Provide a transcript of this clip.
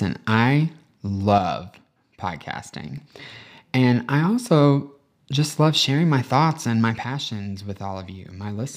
I love podcasting. And I also just love sharing my thoughts and my passions with all of you, my